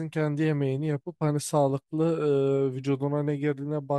kendi yemeğini yapıp hani sağlıklı e, vücuduna ne girdiğine